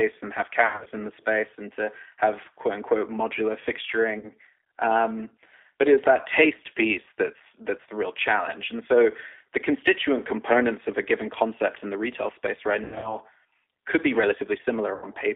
and have cameras in the space and to have quote unquote modular fixturing. Um, but it's that taste piece that's that's the real challenge. And so the constituent components of a given concept in the retail space right now could be relatively similar on